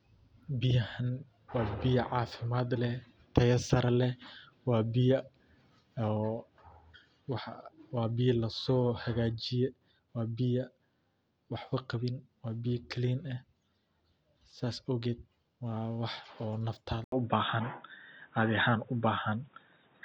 Biyahan wa biya cafimad leh tayo sare leh wa biya oo wa biya laso hagajiyr, wa biya waxba gawi wa biya clean eh sas owged wa wax oo naftada ubahan adhii ahan ubahan